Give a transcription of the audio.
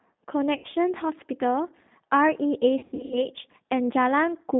Connexion Hospital R E A C H and Jalan